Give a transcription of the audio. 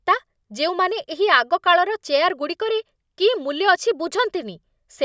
ଯେଉଁମାନେ ଏହି ଆଗକାଳର ଚେୟାରଗୁଡ଼ିକରେ କି ମୂଲ୍ୟ ଅଛି ବୁଝନ୍ତିନି,